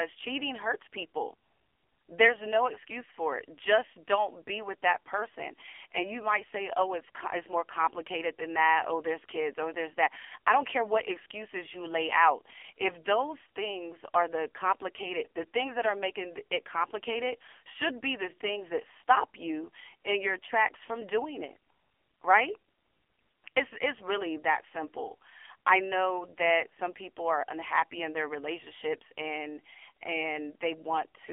cheating hurts people. There's no excuse for it. Just don't be with that person. And you might say, "Oh, it's co- it's more complicated than that. Oh, there's kids. Oh, there's that." I don't care what excuses you lay out. If those things are the complicated, the things that are making it complicated should be the things that stop you in your tracks from doing it. Right? it's, it's really that simple. I know that some people are unhappy in their relationships and and they want